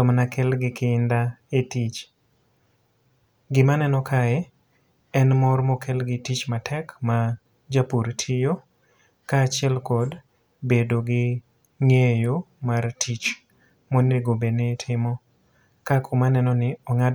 mana kel gi kinda e tich. Gima aneno kae, en mor ma okel gi tich matek, ma japur tiyo ka achiel kod bedo gi ngéyo mar tich ma onego bed ni itimo ka kuma aneno ni ongádo